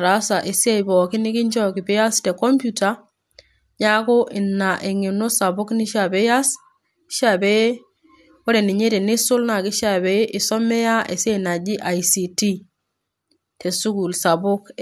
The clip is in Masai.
ataasa esiai pookin nikinchooki pias tekompita, neeku ina eng'eno sapuk nishaa pias, nishaa pe ore ninye tenisul, na kishaa pe isomea esiai naji ICT, tesukuul sapuk